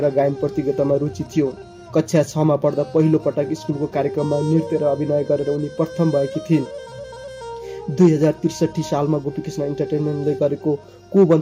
र गायन प्रतियोगितामा रुचि थियो कक्षा छमा पढ्दा पहिलोपटक स्कुलको कार्यक्रममा नृत्य र अभिनय गरेर उनी प्रथम भएकी थिइन् दुई हजार त्रिसठी सालमा गोपीकृष्ण इन्टरटेनमेन्टले गरेको को बन्छ